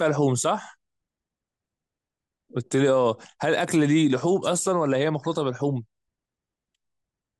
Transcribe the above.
فيها لحوم صح؟ قلت لي أه هل الأكلة دي لحوم أصلا ولا هي مخلوطة بلحوم؟